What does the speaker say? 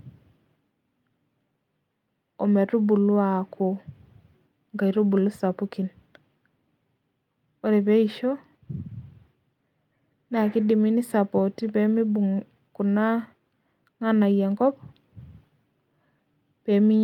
ometubulu aaku Inkaitubulu sapukin. Ore peishonaa keidim neisapooti pemeibung' kuna inganaiyo enkop pemeinyala.